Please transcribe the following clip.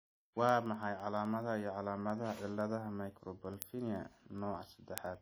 Waa maxay calaamadaha iyo calaamadaha ciladaha microphthalmia, nooca sedexaad?